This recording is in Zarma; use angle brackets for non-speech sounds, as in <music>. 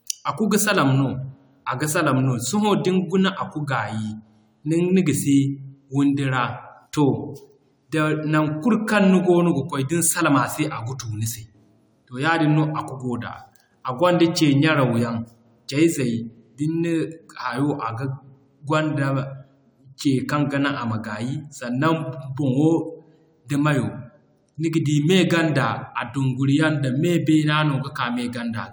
Aku ga salaŋ no, aga salaŋ no, sohõ din <unintelligible> Aku gaayi, din na gisi windi ra, to da non kulu kaŋ ni goono ga kwaay din salaŋ a se aga tuu nise. To yaadin no Aku goo da, a gwanda ce ɲaraw yaŋ, cey zey din na hayo aga gwanda ce kaŋ ga naŋ ama gaayi, sannan boŋo da mayo, niga di me ganda a dunguriyan da me beena no ga ka me ganda